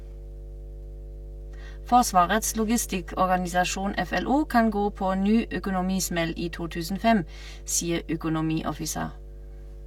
Forsvarets logistikkorganisasjon (FLO) kan gå på ny økonomismell i 2005, sier økonomioffiser.